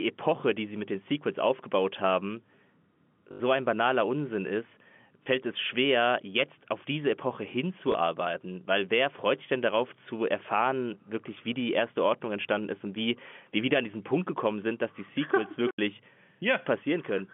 Epoche, die sie mit den Sequels aufgebaut haben, so ein banaler Unsinn ist, fällt es schwer, jetzt auf diese Epoche hinzuarbeiten, weil wer freut sich denn darauf zu erfahren, wirklich wie die erste Ordnung entstanden ist und wie wir wieder an diesen Punkt gekommen sind, dass die Sequels wirklich ja. passieren können.